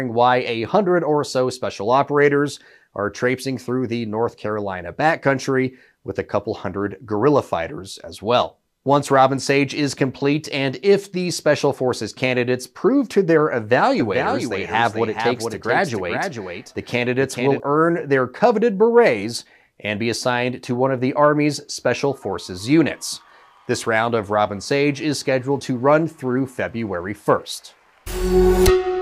why a hundred or so special operators are traipsing through the North Carolina backcountry with a couple hundred guerrilla fighters as well. Once Robin Sage is complete, and if the Special Forces candidates prove to their evaluators they have what it takes to graduate, the candidates will earn their coveted berets and be assigned to one of the Army's Special Forces units. This round of Robin Sage is scheduled to run through February 1st.